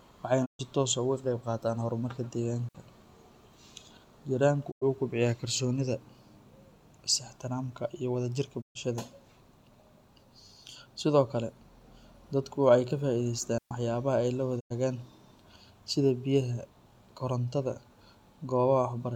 waxayna si toos ah uga qayb qaataan horumarka deegaanka. Jiranku wuxuu kobciyaa kalsoonida, is-ixtiraamka, iyo wadajirka bulshada. Sidoo kale, dadku waxay ka faa’iideystaan waxyaabaha ay la wadaagaan sida biyaha, korontada, goobaha waxbarashada